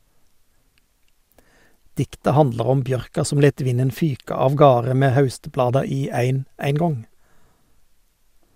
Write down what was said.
Diktet handlar om bjørka som let vinden fyka avgarde med haustblada i ein eingong.